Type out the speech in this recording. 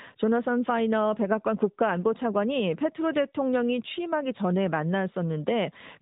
조너선 파이너 백악관 국가안보차관이 페트로 대통령이 취임하기 전에 만났었는데